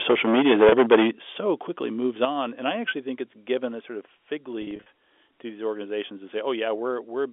social media is that everybody so quickly moves on. And I actually think it's given a sort of fig leaf to these organizations to say, "Oh yeah, we're we're